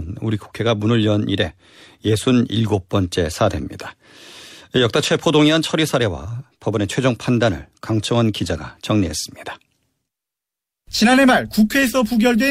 우리 국회가 문을 연 이래 67번째 사례입니다. 역대 체포 동의안 처리 사례와 법원의 최종 판단을 강청원 기자가 정리했습니다. 지난해 말 국회에서 부결된